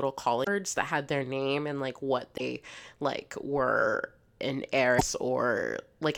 little calling cards that had their name and like what they like were an heiress or like